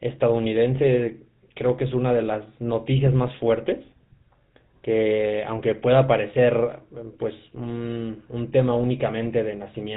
estadounidense creo que es una de las noticias más fuertes, que aunque pueda parecer pues un, un tema únicamente de nacimiento,